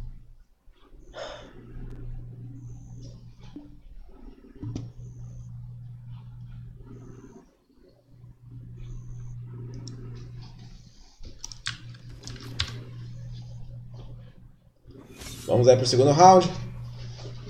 Vamos aí pro segundo round.